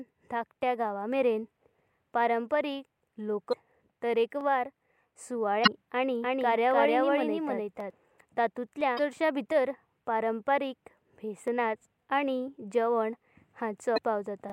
ते ल्हान गावांमरेन परंपरिक लोकवेद तरेख्वार आनी जायत्य क्रीयावली मਣयताता। ततुंतल्याँ चडासान भीता परंपरिक बेश नाच आनी जेनांचोय आसापावा जाता।